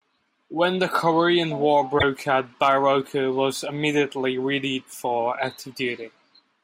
When the Korean War broke out "Bairoko" was immediately readied for active duty.